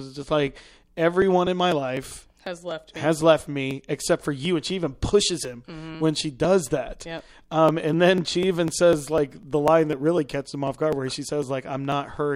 of just like everyone in my life has left me. has left me except for you and she even pushes him mm-hmm. when she does that yep. um, and then she even says like the line that really catches him off guard where she says like i'm not her